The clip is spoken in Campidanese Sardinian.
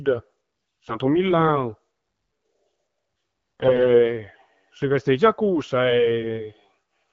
Santu Millau. Si festeggia cussa.